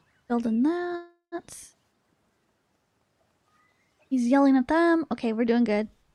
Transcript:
Building that. He's yelling at them. Okay, we're doing good.